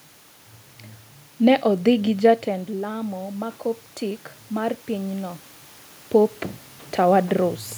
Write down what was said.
Ne odhi gi jatend lamo ma Coptic mar pinyno, Pope Tawadros.